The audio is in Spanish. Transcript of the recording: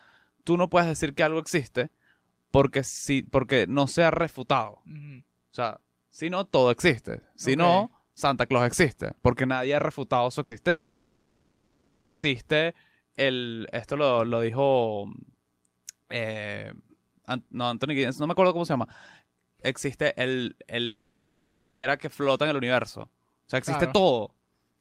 tú no puedes decir que algo existe porque, si, porque no sea refutado. O sea, si no, todo existe. Si no, Santa Claus existe, porque nadie ha refutado su existencia, existe el, esto lo, dijo, eh, no, Anthony Giddens, no me acuerdo cómo se llama, existe el, el, tetera que flota en el universo. O sea, existe todo.